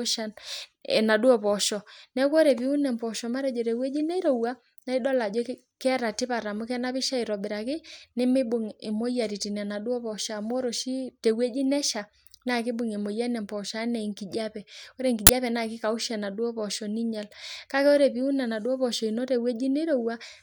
shan, enaduo mpoosho, naaku ore piun emposho matejo teweji neirewua naidol ajo keata tipat amu kenapisho aitobiraki nemeibung' emoyiaritin enaduo posho amu ore oshi teweji nesha naa keibung emoyian emposho anaa enkijepe, ore enkijepe naa keikausha enaduo posho neinyal kale ore piiwun enaduo poosho ino teweji neirewua